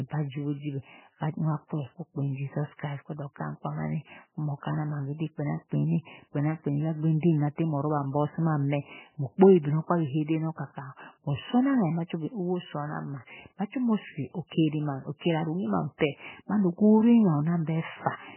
kwa jiwo jiweh kah nwah kwe okpien jesus christ kodey okan samaneh omoh kannah manh sidi kpienangkpien kpienangkpien yagbin heh moh rowah mbuck samnan meh moh kpowi igbmokpobi kaden okar kah moh soh nanghe ma sor nangh mann mah soh mohsi okeri mann okeri arrunghi mann per mandoh oriyoh onang beh faa